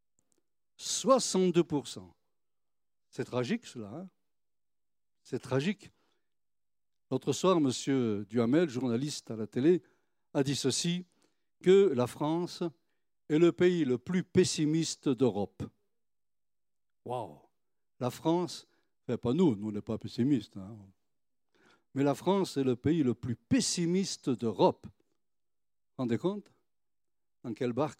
62%. C'est tragique cela. Hein C'est tragique. L'autre soir, M. Duhamel, journaliste à la télé, a dit ceci, que la France est le pays le plus pessimiste d'Europe. Waouh la France, pas nous, nous on n'est pas pessimistes, hein. mais la France est le pays le plus pessimiste d'Europe. Vous vous rendez compte Dans quelle barque